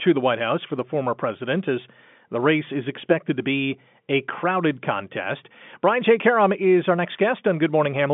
to the White House for the former president as the race is expected to be a crowded contest. Brian J. Karem is our next guest on Good Morning Hamilton